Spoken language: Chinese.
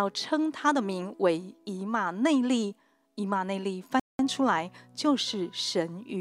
要称他的名为以马内利。以马内利翻出来就是神与